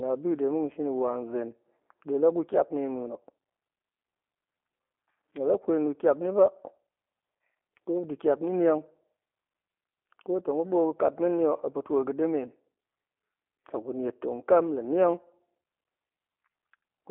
na̱no wa zen de la gu kiap ni ma̱a̱nok ma̱p la ƙut ɗe kiap ni ba ko ɗe kiap ni niang ko tong ga̱ ɓoot ga̱ katmeni hok a pa̱tiot ga̱ ɗemen to gu niat la kam la niang ko